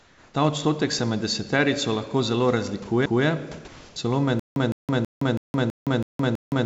Ta odstotek se med deseterico lahko zelo razlikuje, celo med